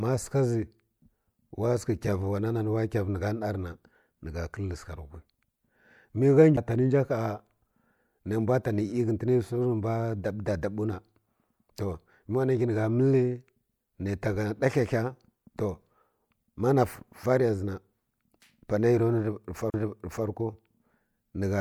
ma səkə zi va səkə kəvə ira na nari na ni gha kəli səkə rə whwi mə gha ngi ta ni zha ha nə mbw ni gha ta ni zha ha nə mbw ta ghə ni iyi nə mbw dabi dabiwu na to mə wa na ngi nə ta gha na ɗa ha ha ma na fari zi na pana rə ya ra nuwi farko ni gha